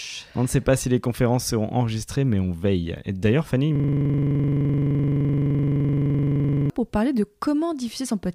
On ne sait pas si les conférences seront enregistrées, mais on veille. Et d'ailleurs, Fanny, il me pour parler de comment diffuser son